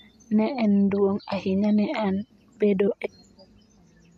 : “Ne en duong’ ahinya ne an bedo